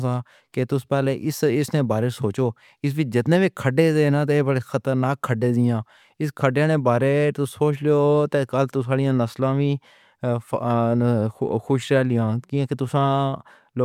ہُندا اے کہ تساں پے لے ایس وار سوچو۔ ایس وی جتنے وی کھڈے نے، خطرناک کھڈے نے۔ ایس کھڈے دے بارے تے سوچ لو تے کل پوری نسل وی خوش رہ لیا۔ کیونکہ تساں